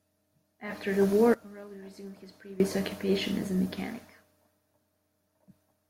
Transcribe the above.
After the war, Orelli resumed his previous occupation as a mechanic.